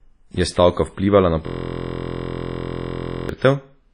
Je stavka vplivala na žrtev?